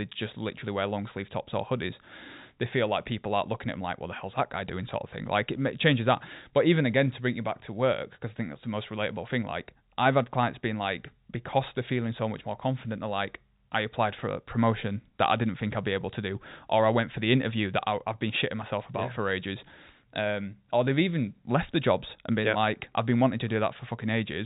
just literally wear long sleeve tops or hoodies. They feel like people are looking at them like, what the hell's that guy doing, sort of thing. Like it changes that. But even again, to bring you back to work, because I think that's the most relatable thing. Like I've had clients being like, because they're feeling so much more confident, they're like, I applied for a promotion that I didn't think I'd be able to do, or I went for the interview that I, have been shitting myself about yeah. for ages. Um, or they've even left the jobs and been yeah. like, I've been wanting to do that for fucking ages,